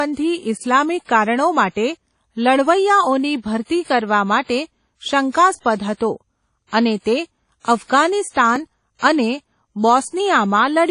Islamic કારણો માટે લડવૈયાઓની ભરતી કરવા માટે શંકાસ્પદ હતો અને તે અફઘાનિસ્તાન અને બોસ્નિયામાં